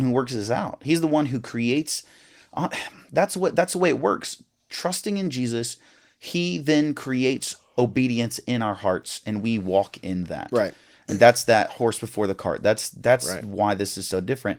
who works this out. He's the one who creates uh, that's what that's the way it works. Trusting in Jesus, he then creates obedience in our hearts and we walk in that. Right. And that's that horse before the cart. That's that's right. why this is so different.